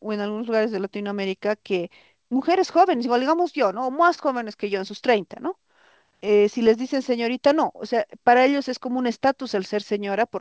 o en algunos lugares de Latinoamérica, que mujeres jóvenes, igual digamos yo, ¿no? O más jóvenes que yo, en sus 30, ¿no? eh, si les dicen señorita, no, o sea, para ellos es como un estatus el ser señora, porque